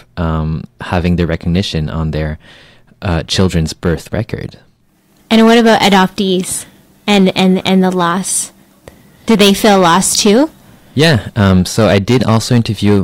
um, having the recognition on their uh, children's birth record and what about adoptees and and and the loss? Did they feel lost too? Yeah. Um, so I did also interview